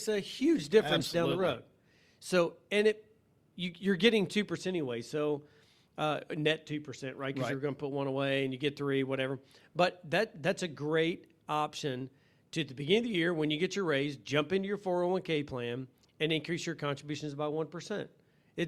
a huge difference Absolutely. down the road. So and it you, you're getting two percent anyway. So uh, net two percent, right? Because right. you're going to put one away and you get three, whatever. But that that's a great option to at the beginning of the year when you get your raise, jump into your 401k plan and increase your contributions by one percent.